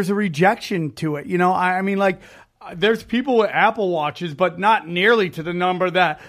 a rejection to it. You know, I, I mean, like there's people with Apple Watches, but not nearly to the number that